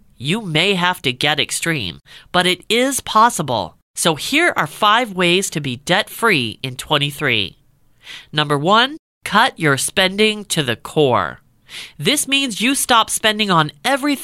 you may have to get extreme, but it is possible. So here are five ways to be debt free in 23. Number one, Cut your spending to the core. This means you stop spending on everything